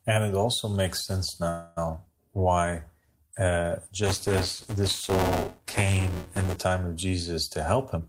And it also makes sense now why, uh, just as this soul came in the time of Jesus to help him